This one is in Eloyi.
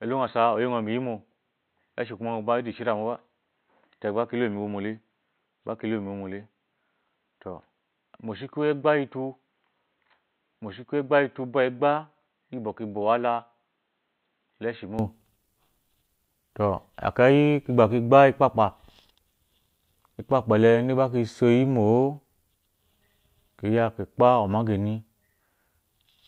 a olo asa ba oye mu iyi mo eshi kuma mo gba idi shirimo ba tayi gba ki lo mu shiki iyi egba iyi utu ba egba iyi busɔkwɔ iba owahala la eshi mo to ekeyi kigba ki gba ikpakpa ikpakpa ele ide gha ki soyi mo kiya ki kpa omgeni